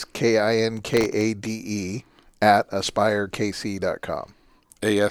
K I N K A D E at aspirekc.com. A S